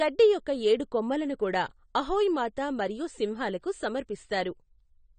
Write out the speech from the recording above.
గడ్డి యొక్క ఏడు కొమ్మలను కూడా అహోయ్ మాత మరియు సింహాలకు సమర్పిస్తారు.